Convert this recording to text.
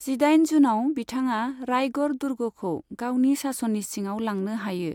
जिदाइन जुनआव बिथाङा रायगढ़ दुर्गखौ गावनि सासननि सिङाव लांनो हायो।